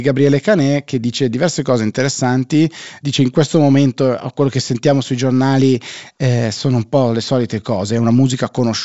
Gabriele Canè che dice diverse cose interessanti, dice in questo momento quello che sentiamo sui giornali eh, sono un po' le solite cose, è una musica conosciuta,